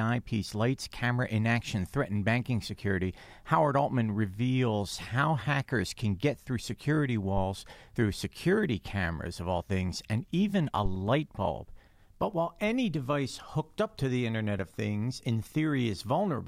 piece, Lights, Camera, Inaction Threaten Banking Security, Howard Altman reveals how hackers can get through security walls, through security cameras, of all things, and even a light bulb. But while any device hooked up to the Internet of Things in theory is vulnerable,